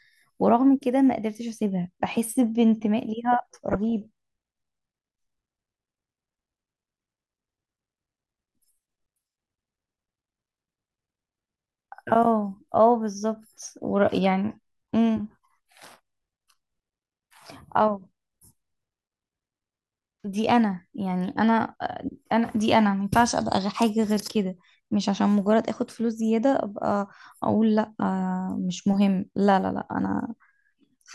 ورغم كده ما قدرتش اسيبها بحس بانتماء ليها رهيب اه اه بالظبط ور- يعني امم اه دي انا يعني انا آه، انا دي انا ما ينفعش ابقى غ- حاجه غير كده مش عشان مجرد اخد فلوس زياده ابقى اقول لا آه، مش مهم لا لا لا انا